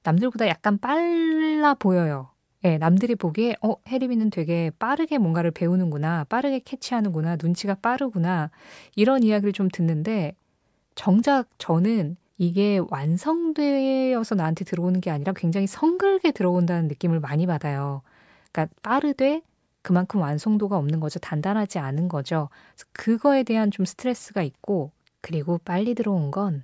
남들보다 약간 빨라 보여요. 예, 남들이 보기에 어, 해림이는 되게 빠르게 뭔가를 배우는구나, 빠르게 캐치하는구나, 눈치가 빠르구나 이런 이야기를 좀 듣는데 정작 저는 이게 완성되어서 나한테 들어오는 게 아니라 굉장히 성글게 들어온다는 느낌을 많이 받아요. 그러니까 빠르되 그만큼 완성도가 없는 거죠. 단단하지 않은 거죠. 그거에 대한 좀 스트레스가 있고 그리고 빨리 들어온 건